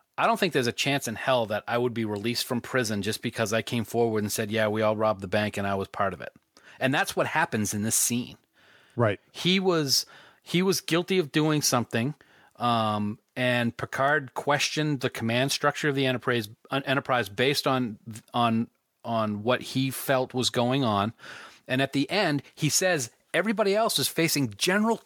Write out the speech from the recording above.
I don't think there's a chance in hell that I would be released from prison just because I came forward and said, Yeah, we all robbed the bank and I was part of it. And that's what happens in this scene. Right. He was he was guilty of doing something. Um, and Picard questioned the command structure of the Enterprise uh, Enterprise based on on on what he felt was going on. And at the end, he says Everybody else is facing general